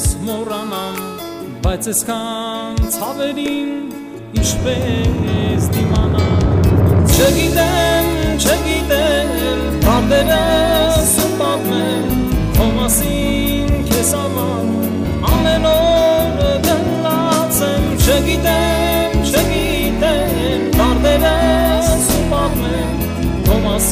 մորանամ, բայց այսքան ցավերին ինչպես դիմանամ, չգիտեմ, չգիտեմ, բարդերս պատմեմ, թո մասին քեզ համար ամենով